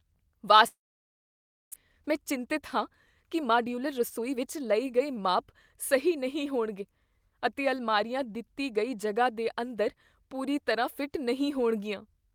ਵਾਸਤਵ ਮੈਂ ਚਿੰਤਤ ਹਾਂ ਕੀ ਮਾਡਯੂਲਰ ਰਸੋਈ ਲਈ ਲਏ ਗਏ ਮਾਪ ਸਹੀ ਨਹੀਂ ਹੋਣਗੇ, ਅਤੇ ਅਲਮਾਰੀਆਂ ਦਿੱਤੀ ਗਈ ਜਗ੍ਹਾ ਦੇ ਅੰਦਰ ਪੂਰੀ ਤਰ੍ਹਾਂ ਫਿੱਟ ਨਹੀਂ ਹੋਣਗੀਆਂ।